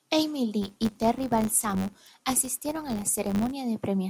Amy Lee y Terry Balsamo asistieron a la ceremonia de